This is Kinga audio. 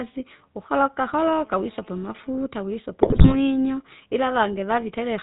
ukaloka kaloka wisoma amafuta, wisopa umwinyo. Ila avangi vavitereka